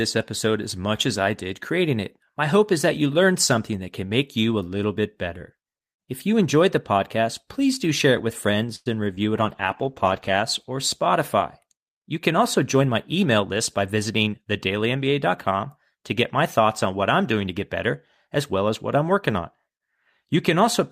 this episode as much as I did creating it. My hope is that you learned something that can make you a little bit better. If you enjoyed the podcast, please do share it with friends and review it on Apple Podcasts or Spotify. You can also join my email list by visiting thedailymba.com to get my thoughts on what I'm doing to get better, as well as what I'm working on. You can also